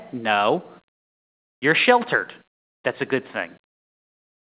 No. You're sheltered. That's a good thing.